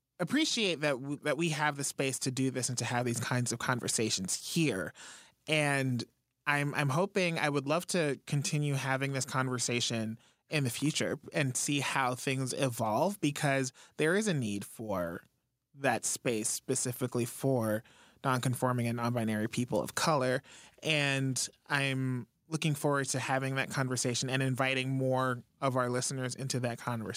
appreciate that that we have the space to do this and to have these kinds of conversations here. And I'm I'm hoping I would love to continue having this conversation in the future and see how things evolve because there is a need for that space specifically for nonconforming and non-binary people of color and I'm looking forward to having that conversation and inviting more of our listeners into that